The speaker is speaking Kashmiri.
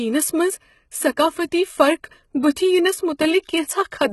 چینس منٛز ثقافتی فرق بتھہِ ینس متعلق كینژھا